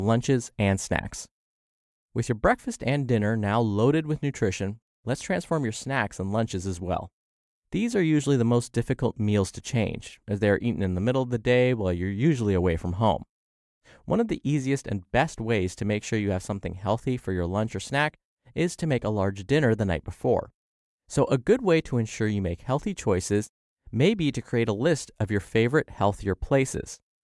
lunches and snacks. With your breakfast and dinner now loaded with nutrition, let's transform your snacks and lunches as well. These are usually the most difficult meals to change, as they are eaten in the middle of the day while you're usually away from home. One of the easiest and best ways to make sure you have something healthy for your lunch or snack is to make a large dinner the night before. So, a good way to ensure you make healthy choices may be to create a list of your favorite healthier places.